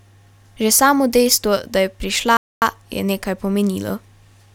Že samo dejstvo, da je prišla, je nekaj pomenilo.